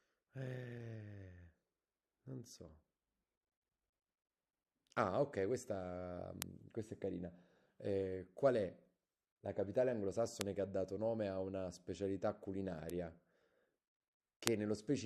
eh, non so. Ah, ok, questa, mm, questa è carina. Eh, qual è la capitale anglosassone che ha dato nome a una specialità culinaria, che nello specifico